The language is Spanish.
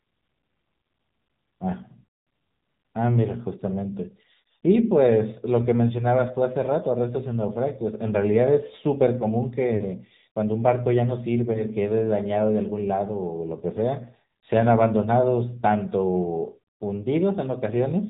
Ah. Ah, mira, justamente. Y pues lo que mencionabas tú hace rato, restos en naufragios, en realidad es súper común que cuando un barco ya no sirve, quede dañado de algún lado o lo que sea, sean abandonados, tanto hundidos en ocasiones